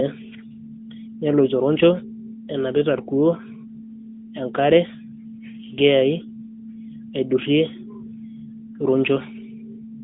neloito roncho enapita irkuo enkare inkiyai aidurrie roncho.